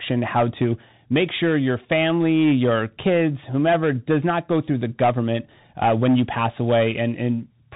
how to make sure your family, your kids, whomever does not go through the government uh, when you pass away, and and